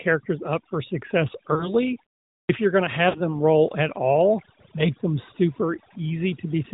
characters up for success early if you're going to have them roll at all make them super easy to be